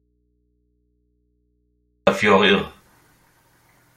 Fuglafjørður.